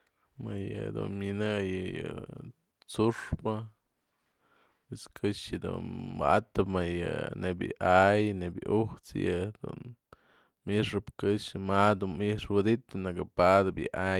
Më yë dun mynëyën yë tsu'uxpë pues këxë wa'adap më yë nebya yë a'ayë nebya u'ujtsë yë jedun mi'ixëp këxë ma'a dun mi'ixwëditëp në'ëkë padap yë a'ayë